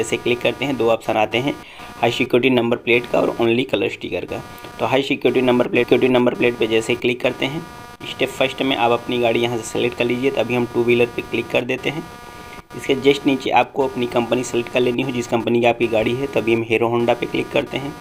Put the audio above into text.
जैसे क्लिक करते हैं दो ऑप्शन आते हैं हाई सिक्योरिटी नंबर प्लेट का और ओनली कलर स्टिकर का तो high security number plate security number plate पर जैसे क्लिक करते हैं स्टेप फर्स्ट में आप अपनी गाड़ी यहाँ से सेलेक्ट कर लीजिए तो अभी हम टू व्हीलर पर क्लिक कर देते हैं इसके जस्ट नीचे आपको अपनी कंपनी सेलेक्ट कर लेनी हो जिस कंपनी की आपकी गाड़ी है तो अभी हम हीरो होंडा पर क्लिक करते हैं